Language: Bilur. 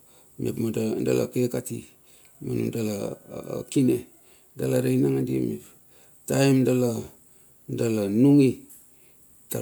mep na dala ke kati manundala kine. Dala rei nangandi mep, taem dala. dala nungi tar